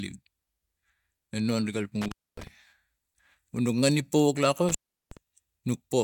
a non gi kalapang nok ngan ik powak lakos nok pik